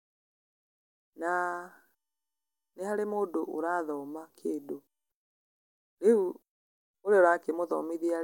na nĩharĩ mũndũ ũrathoma kĩndũ. Rĩu ũrĩa ũrakĩmũthomithia-rĩ,